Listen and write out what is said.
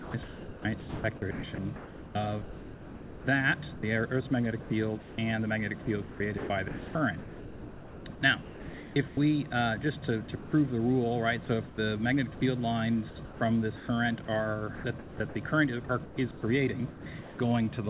right, so a vector addition of that, the Earth's magnetic field, and the magnetic field created by this current. Now, if we, uh, just to, to prove the rule, right, so if the magnetic field lines from this current are, that, that the current is creating, is going to the